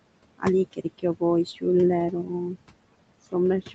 Jeg liker ikke å gå i kjoler og sommerskjørt.